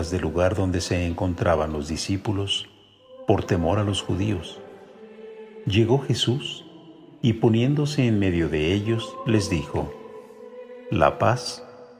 del lugar donde se encontraban los discípulos, por temor a los judíos, llegó Jesús y poniéndose en medio de ellos les dijo, la paz